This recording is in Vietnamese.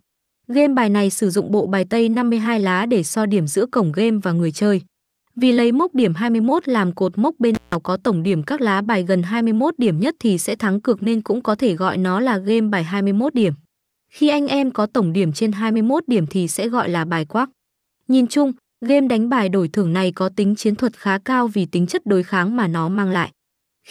Game bài này sử dụng bộ bài tây 52 lá để so điểm giữa cổng game và người chơi. Vì lấy mốc điểm 21 làm cột mốc bên có tổng điểm các lá bài gần 21 điểm nhất thì sẽ thắng cược nên cũng có thể gọi nó là game bài 21 điểm. Khi anh em có tổng điểm trên 21 điểm thì sẽ gọi là bài quắc. Nhìn chung, Game đánh bài đổi thưởng này có tính chiến thuật khá cao vì tính chất đối kháng mà nó mang lại.